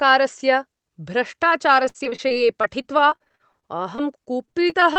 सर्वकारस्य भ्रष्टाचारस्य विषये पठित्वा अहं कुपितः